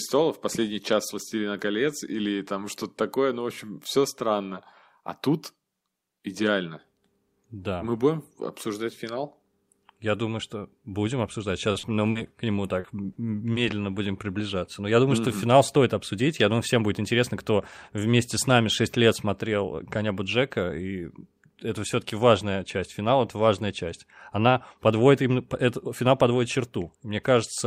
престолов», последний час «Властелина колец» или там что-то такое. Ну, в общем, все странно. А тут идеально. Да. Мы будем обсуждать финал? Я думаю, что будем обсуждать. Сейчас, но мы к нему так медленно будем приближаться. Но я думаю, mm-hmm. что финал стоит обсудить. Я думаю, всем будет интересно, кто вместе с нами 6 лет смотрел «Коня Буджека» и это все-таки важная часть. Финал это важная часть. Она подводит именно это, финал подводит черту. Мне кажется,